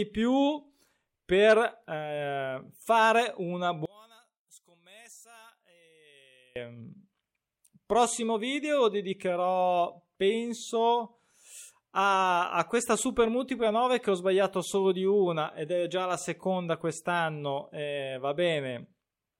più per eh, fare una buona scommessa. E... Mm, prossimo video dedicherò, penso, a, a, questa super multipla 9 che ho sbagliato solo di una ed è già la seconda quest'anno, eh, va bene.